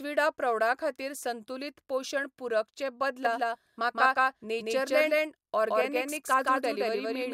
प्रौढां खातीर संतुलित पोशण पूरक चे बदला, म्हाका नेचरलँड ऑरगॅनिक्स कांजू डिलिव्हरी मेळ्ळी.